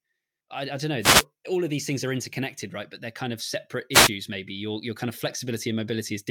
I, I, don't know. They're all of these things are interconnected, right? But they're kind of separate issues. Maybe your your kind of flexibility and mobility is